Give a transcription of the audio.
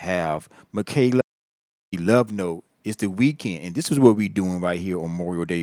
have Michaela, the Love Note. It's the weekend, and this is what we're doing right here on Memorial Day